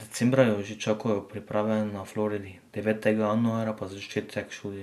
Decembra jo že čakajo priprave na Floridi, devetega januarja pa začetek študija.